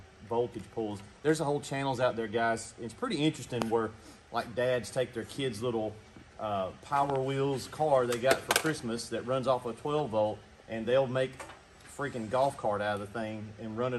voltage pulls. There's a whole channels out there, guys. It's pretty interesting where like dads take their kids' little uh, Power Wheels car they got for Christmas that runs off a 12 volt, and they'll make freaking golf cart out of the thing and run it